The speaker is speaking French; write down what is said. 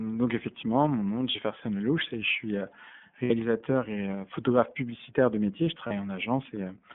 donc effectivement, mon nom est Jefferson Lelouch et je suis euh, réalisateur et euh, photographe publicitaire de métier. Je travaille en agence et,